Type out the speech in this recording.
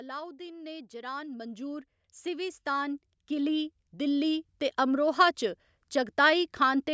अलाउद्दीन ने जरान मंजूर, सिविस्तान, किली, दिल्ली, ते अमरोहा च चगताई खानते